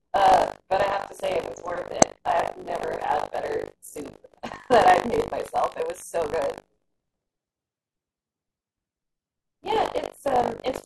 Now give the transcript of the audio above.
Uh, but I have to say it was worth it. I've never had better soup that I've made myself. It was so good. Yeah, it's um it's